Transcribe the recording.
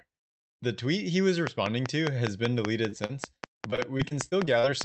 The tweet he was responding to has been deleted since, but we can still gather some